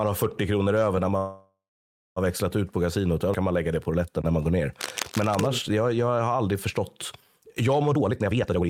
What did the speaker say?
man har 40 kronor över när man växlat ut på kasinot, då kan man lägga det på rouletten när man går ner. Men annars, jag, jag har aldrig förstått. Jag mår dåligt när jag vet att jag går